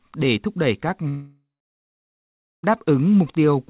để thúc đẩy các đáp ứng mục tiêu